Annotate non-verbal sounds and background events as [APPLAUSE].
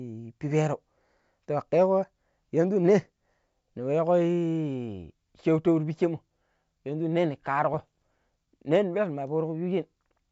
pipero ta kekoa yanzu ne ni weeko [HESITATION] shautau ti piccemmo yanzu ne na karugo ni nwan na foruko shoojen